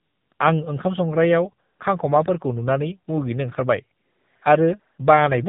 आं ओंखाम संग्रायाव कांक'माफोरखौ नुनानै मुगैनो ओंखारबाय आरो बानायबो